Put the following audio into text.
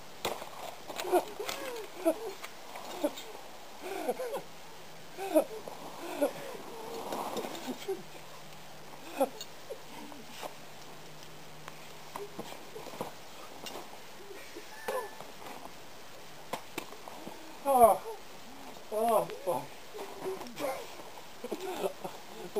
Oh! Oh! Oh! oh